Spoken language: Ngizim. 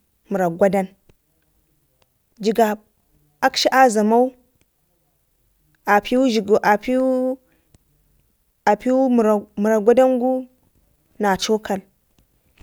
murak gwadan jigab akshi azamau apiwu apiwu apiwu murak murak gwadangu na cocal,